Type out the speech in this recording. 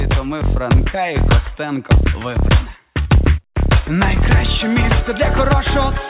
то ми, Франка і Костенко вибране. Найкраще місце для хорошого